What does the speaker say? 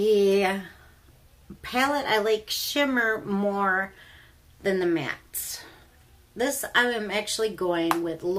The palette, I like shimmer more than the mattes. This I am actually going with